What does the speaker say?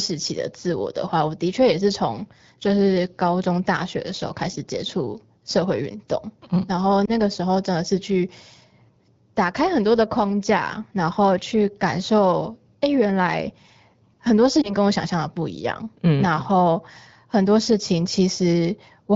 时期的自我的话，我的确也是从就是高中、大学的时候开始接触社会运动，然后那个时候真的是去打开很多的框架，然后去感受，哎，原来很多事情跟我想象的不一样。嗯，然后很多事情其实。我